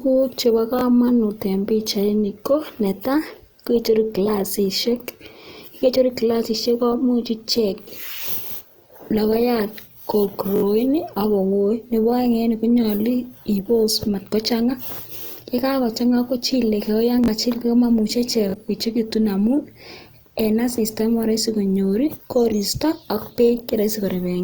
Tuguk chebo komonut en pichaini ko icheru klassisiek ,kecheru klassisiek komuch ichek logoyat 'kogrowen' akowoit, nebo aeng en ireyu konyolu ibos mat kochang'a yekakochang'a kochileke ako yan kachilke komomuche ichek koechekitu amun en asista komoroisi konyor koristo ak beek cheroisi korepenge.